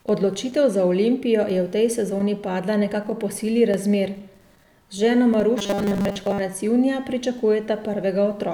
Odločitev za Olimpijo je v tej sezoni padla nekako po sili razmer, z ženo Marušo namreč konec junija pričakujeta prvega